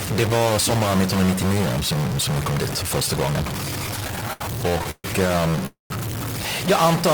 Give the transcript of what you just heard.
det var sommaren 1999 som, som jag kom dit första gången. Och um, jag antar